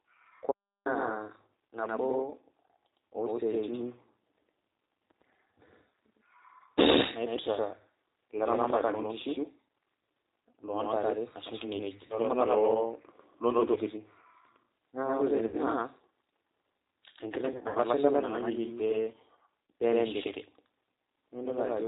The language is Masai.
Koree na nabo osiatin naipirta ilaramatak lonkishu, ashu ntare laramatak lontokitin na ore tene. Na olashe etanangayieki pemishiri nidol ajo